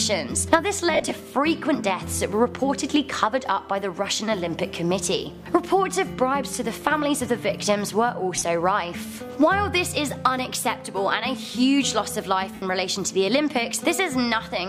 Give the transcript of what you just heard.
conditions. Now this led to frequent deaths that were reportedly covered up by the Russian Olympic Committee. Reports of bribes to the families of the victims were also rife. While this is unacceptable and a huge huge loss of life in relation to the Olympics, this is nothing